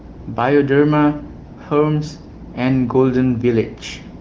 Bioderma Hermes and Golden Village